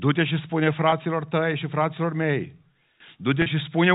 Du-te și spune fraților tăi și fraților mei. Du-te și spune